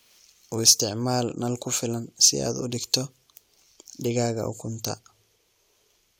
U isticmaal nal ku filan si aad u dhigto digaaga ukuntaa.